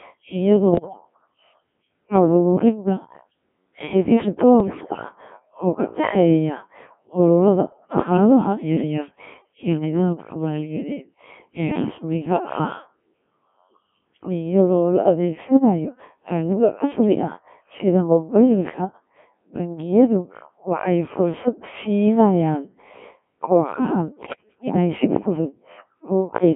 iyo abuuridda xiriir toos ah oo ka dhexeeya ururrada dhaqaalaha yaryar iyo nidaamka maaliyadeed ee rasmiga ah; iyadoo la adeegsanayo aalado casri ah sida mobaylka, bangiyadu waxay fursad siinayaan kooxahan inay si fudud ugu